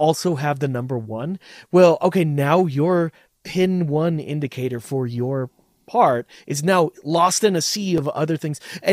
also have the number 1. Well, okay, now your pin 1 indicator for your part is now lost in a sea of other things and